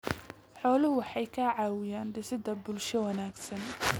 Xooluhu waxay ka caawiyaan dhisidda bulsho wanaagsan.